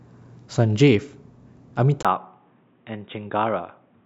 Sanjeev Amitabh and Chengara